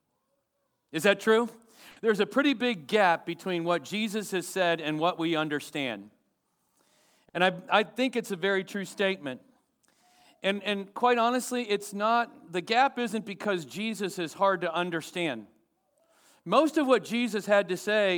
Is that true? There's a pretty big gap between what Jesus has said and what we understand. And I, I think it's a very true statement. And, and quite honestly, it's not, the gap isn't because Jesus is hard to understand. Most of what Jesus had to say